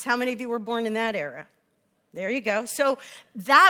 How many of you were born in that era? There you go. So that